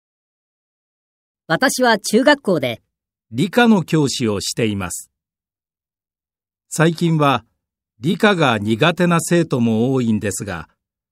私は中学校で理科の教師をしています。最近は理科が苦手な生徒も多いんですが、